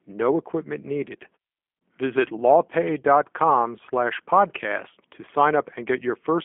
no equipment needed. Visit lawpay.com slash podcast to sign up and get your first